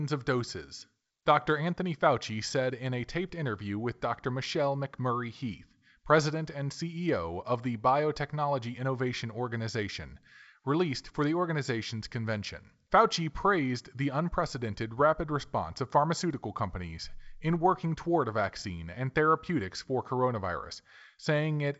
of doses. Dr. Anthony Fauci said in a taped interview with Dr. Michelle McMurry Heath, president and CEO of the Biotechnology Innovation Organization, released for the organization's convention. Fauci praised the unprecedented rapid response of pharmaceutical companies in working toward a vaccine and therapeutics for coronavirus, saying it